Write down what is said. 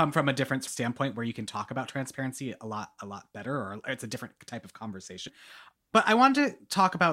come from a different sort standpoint where you can talk about transparency a lot a lot better or it's a different type of conversation but I wanted to talk about